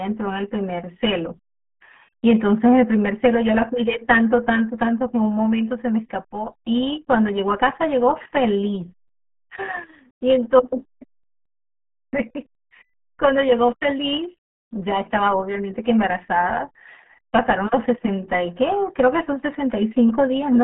entró en el primer celo. Y entonces en el primer celo yo la cuidé tanto, tanto, tanto que en un momento se me escapó y cuando llegó a casa llegó feliz. Y entonces cuando llegó feliz, ya estaba obviamente que embarazada pasaron los 60 y qué, creo que son 65 días,